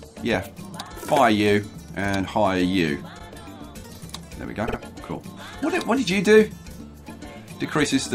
Yeah. Fire you and hire you. There we go. What did, what did you do? Decreases